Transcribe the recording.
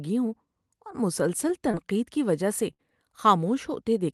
اور مسلسل تنقید کی وجہ سے خاموش ہوتے